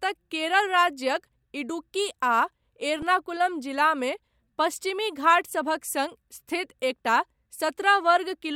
केरल राज्यक इडुक्की आ एर्नाकुलम जिलामे पश्चिमी घाट सभक सङ्ग स्थित एकटा सत्रह वर्ग